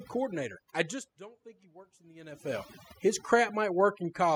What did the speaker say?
coordinator. I just don't think he works in the NFL. His crap might work in